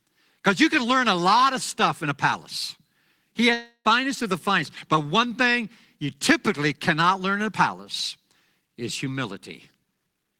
Because you can learn a lot of stuff in a palace. He had finest of the finest. But one thing you typically cannot learn in a palace is humility.